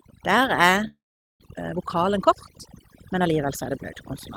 Der er vokalen kort, men allikevel så er det blaut